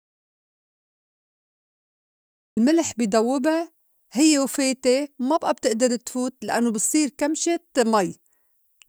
الملح بي دوّبا هيّ و فايتة ما بئى بتِأدِر تفوت لإنّو بتصير كمشة مي